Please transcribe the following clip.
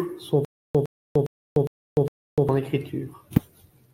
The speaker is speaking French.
sont en écriture.